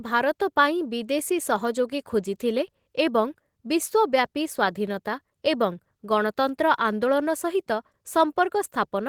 ଭାରତ ପାଇଁ ବିଦେଶୀ ସହଯୋଗୀ ଖୋଜିଥିଲେ ଏବଂ ବିଶ୍ୱବ୍ୟାପୀ ସ୍ୱାଧୀନତା ଏବଂ ଗଣତନ୍ତ୍ର ଆନ୍ଦୋଳନ ସହିତ ସମ୍ପର୍କ ସ୍ଥାପନ